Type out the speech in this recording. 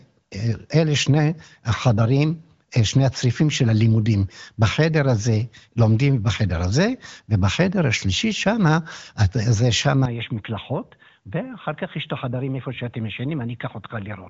אה, אלה שני החדרים, אה, שני הצריפים של הלימודים. בחדר הזה, לומדים בחדר הזה, ובחדר השלישי שמה, זה שמה יש מקלחות, ואחר כך יש את החדרים איפה שאתם ישנים, אני אקח אותך לראות.